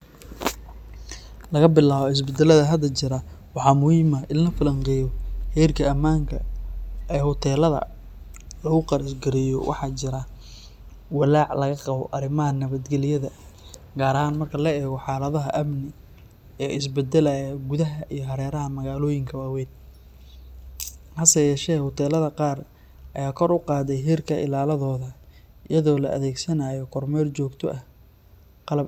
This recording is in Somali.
Laga bilaabo isbeddelada hadda jira, waxaa muhiim ah in la falanqeeyo heerka amaanka ee hoteelada lagu qarashgareeyo. Waxaa jira walaac laga qabo arrimaha nabadgelyada, gaar ahaan marka la eego xaaladaha amni ee isbeddelaya gudaha iyo hareeraha magaalooyinka waaweyn. Hase yeeshee, hoteelada qaar ayaa kor u qaaday heerka ilaaladooda, iyadoo la adeegsanayo kormeer joogto ah, qalab